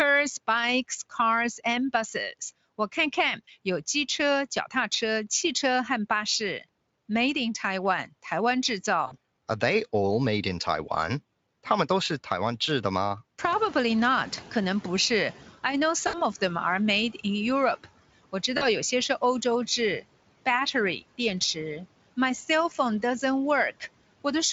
bikes, cars, and buses. Made in Taiwan. Are they all made in Taiwan? Probably not. 可能不是. I know some of them are made in 我知道有些是欧洲制 battery 电池，my cell phone doesn't work，我的手